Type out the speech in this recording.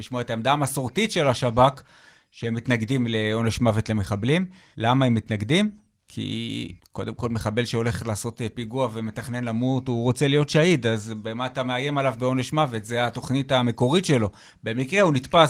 לשמוע את העמדה המסורתית של השב"כ. שהם מתנגדים לעונש מוות למחבלים. למה הם מתנגדים? כי קודם כל מחבל שהולך לעשות אה, פיגוע ומתכנן למות, הוא רוצה להיות שהיד, אז במה אתה מאיים עליו בעונש מוות? זה התוכנית המקורית שלו. במקרה הוא נתפס